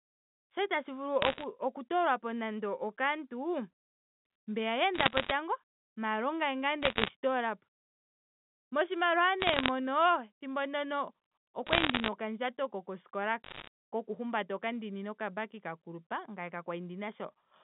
Okwali tashi vulu oku- oku toolwapo nando okaantu mbeya yeendapo tango. maara ongame ngaa ndkeshi toolapo. Moshimaliwa nee mono. ethimbo ndyoka okwali ndina okandjato kokoskola koku humbata okandini nokambaki ka kulupa. ngame kakwali ndinasha